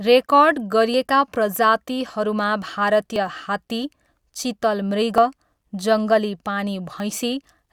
record गरिएका प्रजातिहरूमा भारतीय हात्ती, चितल मृग, जङ्गली पानी भैँसी,